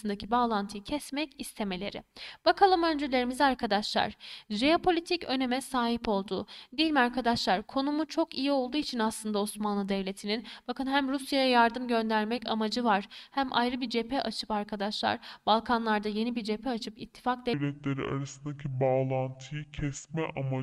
bağlantıyı kesmek istemeleri. Bakalım öncülerimiz arkadaşlar. Jeopolitik öneme sahip oldu. Değil mi arkadaşlar? Konumu çok iyi olduğu için aslında Osmanlı Devleti'nin bakın hem Rusya'ya yardım göndermek amacı var. Hem ayrı bir cephe açıp arkadaşlar Balkanlarda yeni bir cephe açıp ittifak devletleri arasındaki bağlantıyı kesme amacı